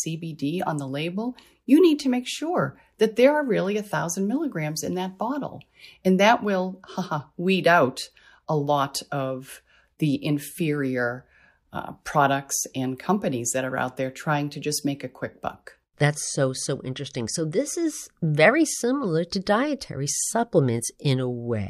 CBD on the label. You need to make sure that there are really a thousand milligrams in that bottle, and that will haha, weed out a lot of the inferior uh, products and companies that are out there trying to just make a quick buck. That's so, so interesting. So, this is very similar to dietary supplements in a way